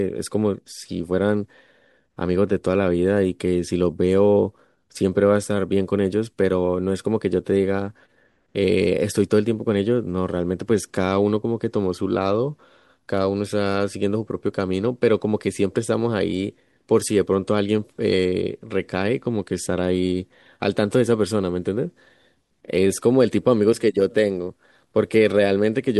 es como si fueran amigos de toda la vida y que si los veo, siempre va a estar bien con ellos, pero no es como que yo te diga. eh, estoy todo el tiempo con ellos. No, realmente pues cada uno como que tomó su lado, cada uno está siguiendo su propio camino, pero como que siempre estamos ahí por si de pronto alguien eh, recae, como que estar ahí al tanto de esa persona, ¿me entiendes? Es como el tipo de amigos que yo tengo, porque realmente que yo